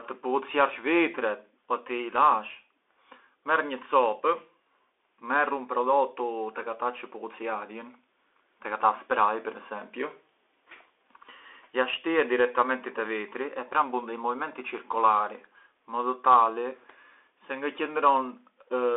të pulicjarsh vitret, për të i lash, merr një cop, merr un prodottu tek ata çë pulicjarjën, tek ata spray per esempiu, ja shtie direttamenti te vitri e pran bun movimenti circolari, in modo tali se ngë qëndron